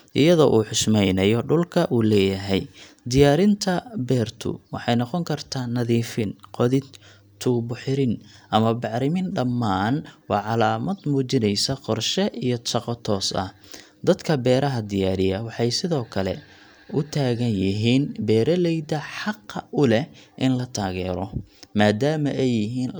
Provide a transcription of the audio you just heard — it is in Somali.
iyadoo uu xushmeynayo dhulka uu leeyahay. Diyaarinta beertu waxay noqon kartaa nadiifin, qodid, tuubo xirin, ama bacrimin – dhammaan waa calaamad muujinaysa qorshe iyo shaqo toos ah. Dadka beeraha diyaariya waxay sidoo kale u taagan yihiin beeraleyda xaqa u leh in la taageero, maadaama ay yihiin